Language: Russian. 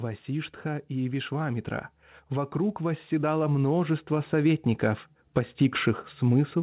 Васиштха и Вишвамитра. Вокруг восседало множество советников, постигших смысл